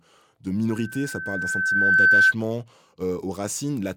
minorité, ça parle d'un sentiment d'attachement aux racines, la